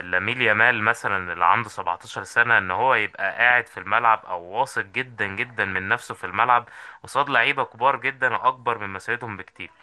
لامين يامال مثلا اللي عنده 17 سنة ان هو يبقى قاعد في الملعب او واثق جدا جدا من نفسه في الملعب قصاد لعيبة كبار جدا وأكبر من مسيرتهم بكتير